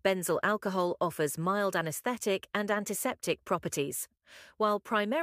benzyl alcohol offers mild anesthetic and antiseptic properties. While primarily